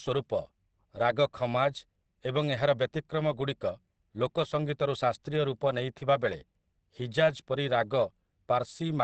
ସ୍ୱରୂପ, ରାଗ ଖମାଜ୍ ଏବଂ ଏହାର ବ୍ୟତିକ୍ରମଗୁଡ଼ିକ ଲୋକ ସଂଗୀତରୁ ଶାସ୍ତ୍ରୀୟ ରୂପ ନେଇଥିବାବେଳେ ହିଜାଜ୍ ପରି ରାଗ ପାର୍ସି